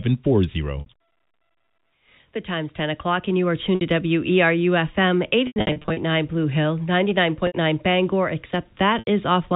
3740. The time's 10 o'clock, and you are tuned to WERU FM 89.9 Blue Hill, 99.9 Bangor, except that is offline